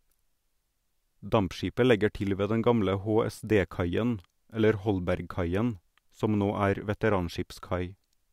Dampskipet legger til ved den gamle HSD-kaien - eller Holbergkaien - som nå er veteranskipskai.